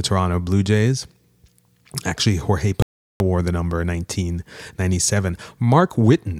Toronto Blue Jays. Actually, Jorge wore the number in 1997. Mark Whiten,